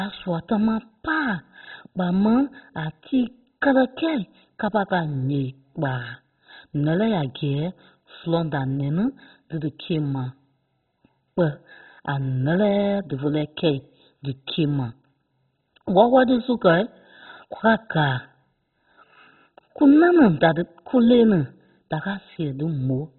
sua támaa pâa, kpaa máŋ a tíi kɛ́tɛ kɛ̂i kâpa káa ǹyêei, kpa. Ǹɛ́lɛɛi a gɛ́ɛ surɔ̂ŋ da nɛnî dí dí kîe maa kpɛ́ a ǹɛ́lɛɛ dífe lɛ́ɛ kɛ̂i dí kîe ma. Wɔ́lɔ wɔlɔ tí su kɛ̀i, kwa kâa gàa kú ńâŋ ni da dí- kú lee ni da kâa sèe dí mò,